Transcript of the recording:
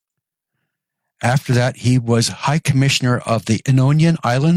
After that he was high commissioner of the Ionian Islands